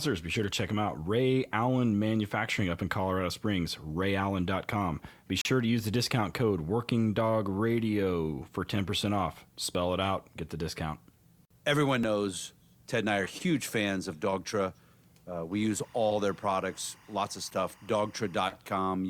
be sure to check them out Ray Allen Manufacturing up in Colorado Springs, rayallen.com. Be sure to use the discount code Working Dog Radio for 10% off. Spell it out, get the discount. Everyone knows Ted and I are huge fans of Dogtra. Uh, we use all their products, lots of stuff. Dogtra.com.